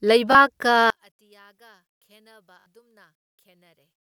ꯂꯩꯕꯥꯛꯀ ꯑꯇꯤꯌꯥꯒ ꯈꯦꯟꯅꯕ ꯑꯗꯨꯝꯅ ꯈꯦꯟꯅꯔꯦ꯫